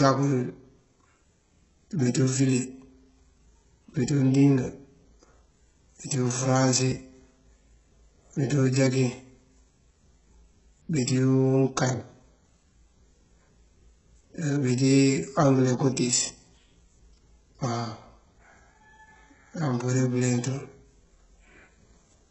unjakú dël bí ţí ufule, bí ţí undingá, bí ţí ufёranse, bí ţí ujakin, bí ţí unkañ, bí ţí angële kotíis wawa. ngan bëliyëng manjá kaleenţ ngul.